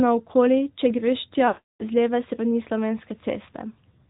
naokoli, če greš tja z leve strani Slovenske ceste.